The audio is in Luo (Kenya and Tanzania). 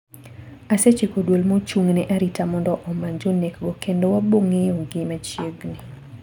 Asechiko duol mochung`ne arita mondo omany jonekgo kendo wabong`eyogi machiegni.